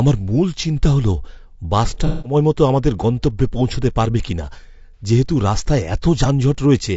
আমার মূল চিন্তা হল বাসটা সময়মত আমাদের গন্তব্যে পৌঁছাতে পারবে কিনা যেহেতু রাস্তায় এতো যানজট রয়েছে।